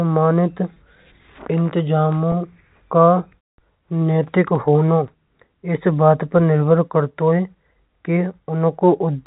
का नैतिक होना इस बात पर निर्भर करता है कि उनको